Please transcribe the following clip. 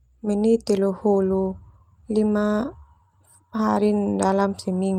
Menit telu huluh, lima hari dalam seminggu.